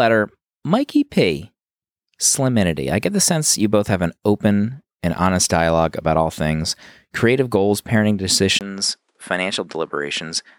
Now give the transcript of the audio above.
letter, Mikey P. Sliminity. I get the sense you both have an open and honest dialogue about all things creative goals, parenting decisions, financial deliberations.